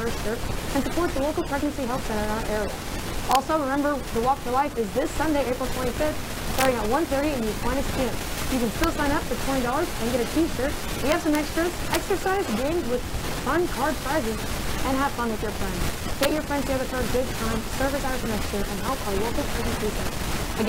wear shirt and support the local pregnancy health center in our area. Also, remember, the Walk for Life is this Sunday, April 25th, starting at 1.30 in the Aquinas Gym. You can still sign up for $20 and get a t-shirt. We have some extras, exercise games with fun card prizes, and have fun with your friends. Get your friends together for a good time, serve as our connection, and help our local prison people.